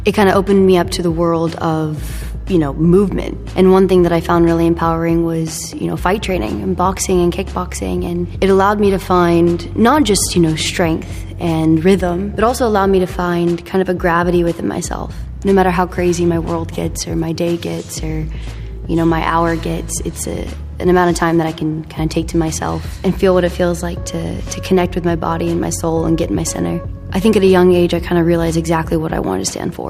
It kind of opened me up to the world of you know, movement. And one thing that I found really empowering was, you know, fight training and boxing and kickboxing. And it allowed me to find not just, you know, strength and rhythm, but also allowed me to find kind of a gravity within myself. No matter how crazy my world gets or my day gets or you know, my hour gets, it's a, an amount of time that I can kind of take to myself and feel what it feels like to, to connect with my body and my soul and get in my center. I think at a young age, I kind of realized exactly what I wanted to stand for